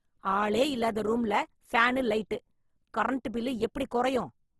ஆளே இல்லாத ரூம்ல ஃபேன், லைட். கரண்ட் பில் எப்படி குறையும்?